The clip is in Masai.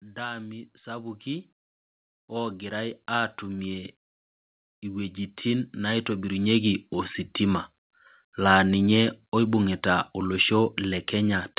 daami sapuki naa ninye etii iwejitin negirae atumie ositima laa ninye oibungita olosho lekenya